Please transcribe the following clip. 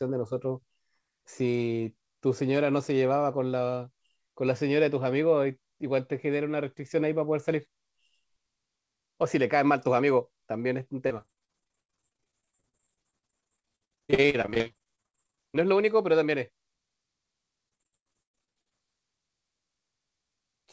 de nosotros, si tu señora no se llevaba con la, con la señora de tus amigos, i- igual te genera una restricción ahí para poder salir. O si le caen mal tus amigos, también es un tema. Sí, también. No es lo único, pero también es.